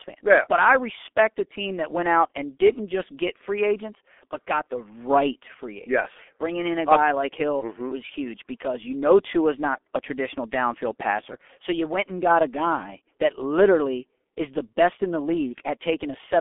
fan. Yeah. But I respect a team that went out and didn't just get free agents, but got the right free agents. Yes. Bringing in a guy uh, like Hill mm-hmm. was huge because you know Tua's not a traditional downfield passer, so you went and got a guy that literally is the best in the league at taking a seven